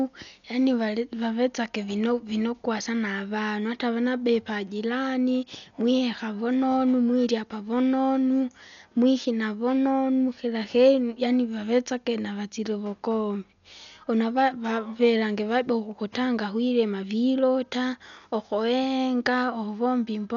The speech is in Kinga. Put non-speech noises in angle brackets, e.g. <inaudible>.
yaani vali vavesage vino- vinokwa sana avanu hata vanabe pajirani, mwihe akavunonu mwirye apavunonu. Mwikina vunonu kira kinu yaani vawesage navasila uvukomi. Una vava vilange vabe ukukutanga <noise> kwilima vilota, ukuwenga, ukuvomba